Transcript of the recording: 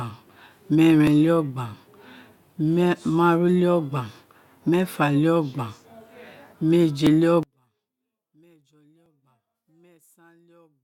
meerem-le-ogban, ma̱aru-le-ogban, mééfa-le-ogban méèje-le-ogban, meejo-le-ogban, meesan-le-ogban,